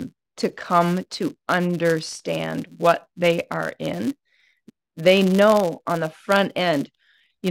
to come to understand what they are in, they know on the front end, you